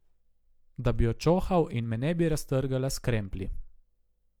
Da bi jo čohal in me ne bi raztrgala s kremplji.